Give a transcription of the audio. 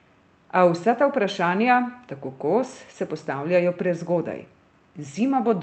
A vsa ta vprašanja, tako Kos, se postavljajo prezgodaj: "Zima bo